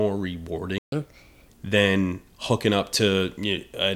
more rewarding than hooking up to you know, an